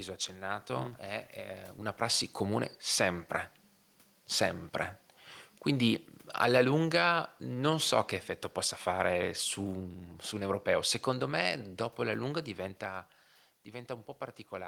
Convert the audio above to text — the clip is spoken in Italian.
accennato, mm. è, è una prassi comune sempre. Sempre. Quindi alla lunga non so che effetto possa fare su, su, un europeo. Secondo me, dopo la lunga diventa, diventa, un po' particolare.